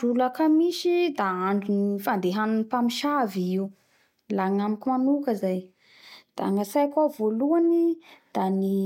lakamisy da andro fandehanany pamosavy i io la agnamiko manoka zay da gnatsaiko ao voalohany da ny